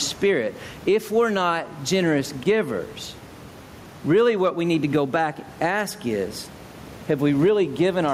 spirit. If we're not generous givers, really what we need to go back and ask is have we really given our